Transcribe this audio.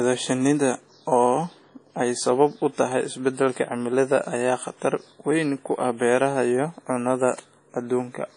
shinnida, oo ay sabab u tahay isbeddelka cimilada, ayaa khatar weyn ku ah beeraha iyo cunnada adduunka.